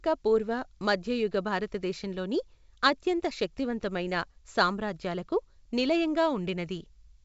పూర్వ, మధ్యయుగ భారతదేశంలోని అత్యంత శక్తివంతమైన సామ్రాజ్యాలకు నిలయంగా ఉండినది.